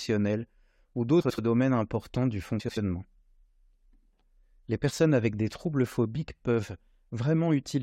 professionnelles ou d'autres domaines importants du fonctionnement. Les personnes avec des troubles phobiques peuvent vraiment utiliser